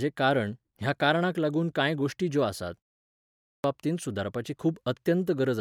कारण, ह्या कारणांक लागून कांय गोश्टी ज्यो आसात, बाबतींत सुदारपाची खूब अत्यंत गरज